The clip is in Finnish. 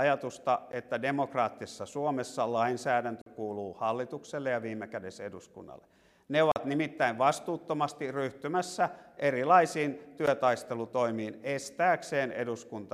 ajatusta, että demokraattisessa Suomessa lainsäädäntö kuuluu hallitukselle ja viime kädessä eduskunnalle. Ne ovat nimittäin vastuuttomasti ryhtymässä erilaisiin työtaistelutoimiin estääkseen eduskuntaa